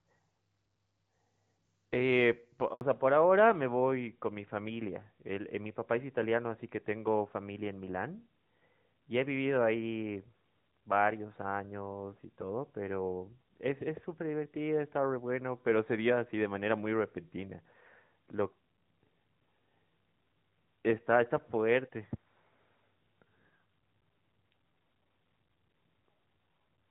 Eh, po- o sea, por ahora me voy con mi familia. El- eh, mi papá es italiano, así que tengo familia en Milán. Y he vivido ahí varios años y todo, pero es, es súper divertido, está re bueno, pero se dio así de manera muy repentina. Lo, está, está fuerte.